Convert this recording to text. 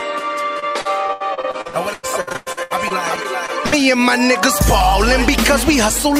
me and my niggas ballin' because we hustle